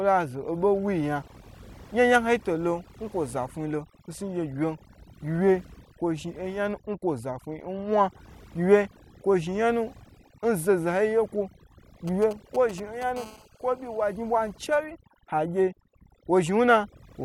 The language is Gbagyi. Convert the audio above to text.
lozo obo wyi nya, nyan yan ho yi to, lo n kwo zafun lolo n gye yyiwyen, gyiwye kwo zhin yanu nkwo zafuyi nmwa, gyi wye kwo zhi yanu nzaho zaho yi ye kwo, gyiwye kwo zhi yanu kwo obyi bwa gni chewi agye woi